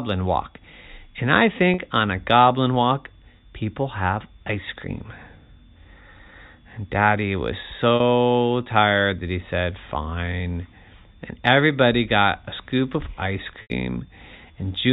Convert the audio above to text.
walk. And I think on a goblin walk, people have ice cream. And Daddy was so tired that he said, Fine. And everybody got a scoop of ice cream. And